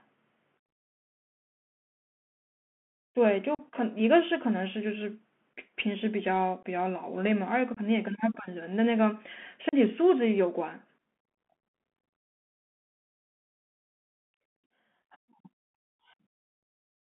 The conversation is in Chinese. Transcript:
对，就可一个是可能是就是平平时比较比较劳累嘛，二一个肯定也跟他本人的那个身体素质有关。